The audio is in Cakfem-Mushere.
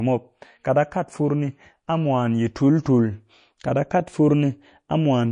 mop, kat a kat fur ni a mwan yi tul-tul, kat a kat fur ni, a mwan